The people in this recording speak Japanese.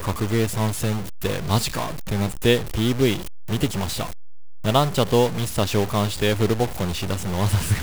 格ゲー参戦ってマジかってなって PV 見てきました。ナランチャとミスター召喚してフルボッコにしだすのはさす